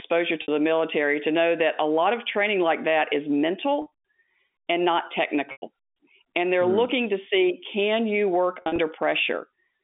exposure to the military to know that a lot of training like that is mental and not technical. And they're mm. looking to see can you work under pressure?